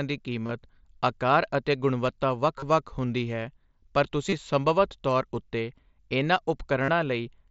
ਦੀ ਕੀਮਤ, ਆਕਾਰ ਅਤੇ ਗੁਣਵੱਤਾ ਵੱਖ ਵੱਖ ਹੁੰਦੀ ਹੈ, ਪਰ ਤੁਸੀਂ ਸੰਭਵਤ ਤੌਰ ਉੱਤੇ ਇਨ੍ਹਾਂ ਉਪਕਰਣਾਂ ਲਈ